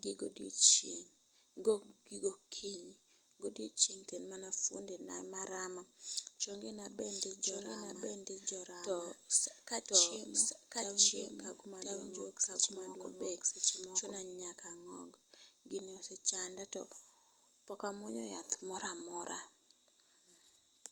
gi godiochieng' gi gokinyi. Godiochieng' to en mana fuonde na ema rama ,chonge na bende jorama to sa kachiemo tawinjo kagima adwa ng'ok seche moko be chuna ni nyaka ang'og. Gini osechanda to pok amuonyo yath moramora.